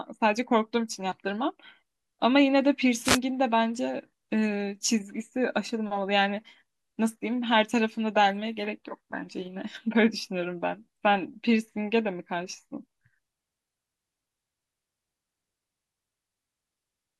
sadece korktuğum için yaptırmam. Ama yine de piercingin de bence e, çizgisi aşılmamalı. Yani nasıl diyeyim her tarafını delmeye gerek yok bence yine. Böyle düşünüyorum ben. Sen piercing'e de mi karşısın?